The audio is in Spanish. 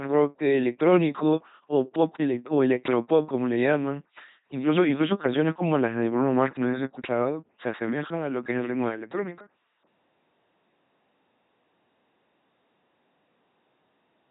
rock eh, electrónico o pop elec- o electropop, como le llaman. Incluso, incluso canciones como las de Bruno Mars, que no has escuchado, se asemejan a lo que es el ritmo de la electrónica.